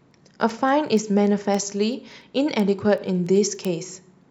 a fine is manifestly inadequate in this case